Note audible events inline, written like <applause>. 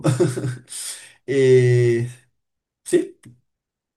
<laughs> E... Sì?